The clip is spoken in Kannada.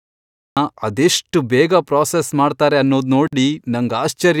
ಅದೆಷ್ಟ್ ಬೇಗ ಪ್ರಾಸೆಸ್ ಮಾಡ್ತಾರೆ ಅನ್ನೋದ್ ನೋಡಿ ನಂಗ್ ಆಶ್ಚರ್ಯ